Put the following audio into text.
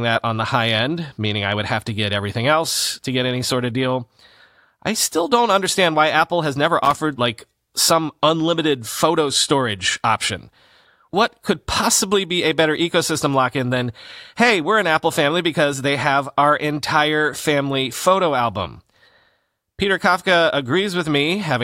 that on the high end, meaning I would have to get everything else to get any sort of deal. I still don't understand why Apple has never offered like some unlimited photo storage option. What could possibly be a better ecosystem lock in than, hey, we're an Apple family because they have our entire family photo album? Peter Kafka agrees with me, having